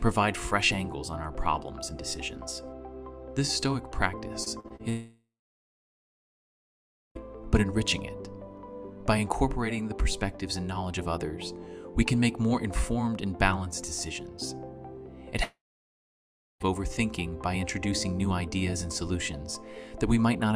provide fresh angles on our problems and decisions. This Stoic practice is but enriching it. By incorporating the perspectives and knowledge of others, we can make more informed and balanced decisions. It overthinking by introducing new ideas and solutions that we might not